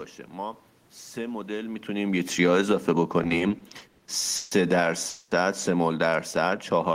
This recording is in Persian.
باشه ما سه مدل میتونیم ویتریا اضافه بکنیم سه درصد سه مول درصد چهار مول درصد